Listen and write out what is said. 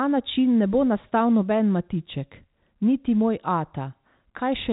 način ne bo nastal noben Matiček, niti Moj ata, kaj šele